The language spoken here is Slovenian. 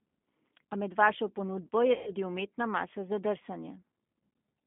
A med vašo ponudbo je tudi umetna masa za drsanje.